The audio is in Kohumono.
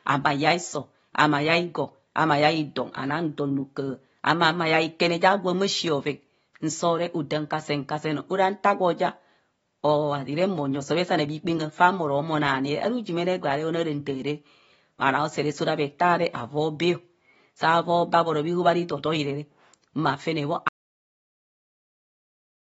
ahumo ayaiso humo yai igo. ma yai don. anong don rokaha humo ayai ikene ja gwa humo ashii bheren. nsoo re odaam kasen kasen o. Ara into gwa ja obhazi re mo nyi osomesane bhikpengha faa mo to humo anani o. ara ujiimene egbee arehon je taa re bha noo. Usere soo raa bhetaa re aroo bee. saa voo bee abhora bhehorobha itotoe re ma fene bho bhevi